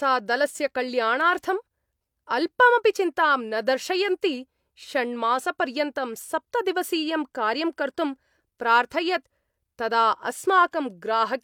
सा दलस्य कल्याणार्थम् अल्पमपि चिन्तां न दर्शयन्ती षण्मासपर्यन्तं सप्तदिवसीयं कार्यं कर्तुं प्रार्थयत् तदा अस्माकं ग्राहकेन